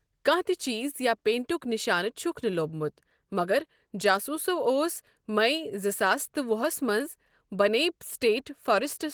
کانٛہہ تہِ چیٖز یا پینٹک نِشانہٕ چھُکھ نہٕ لوٚبمُت، مگر جاسوٗسَو اوس مئی زٕ ساس تہٕ وُہَس منٛز بنیپ سٹیٹ فارسٹَس